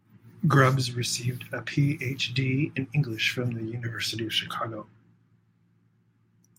Grubbs received a Ph.D. in English from the University of Chicago.